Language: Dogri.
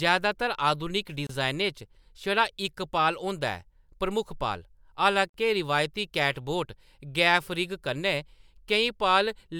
जैदातर आधुनिक डिजाइनें च छड़ा इक पाल होंदा ऐ, प्रमुख पाल; हालांके, रवायती कैटबोट गैफ रिग कन्नै केईं पाल